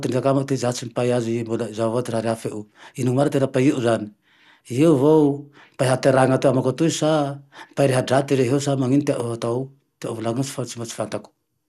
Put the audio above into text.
miresake amine tsy mipay aze volay zao avao ty raha rehafiny, ino mariny ty raha paio zany? Ihao vao mipay ty haterana amiko aty sa mipay raha-draty rehe sa ino ty teanao hatao, teao ho volane io fa-fa tsy fantako,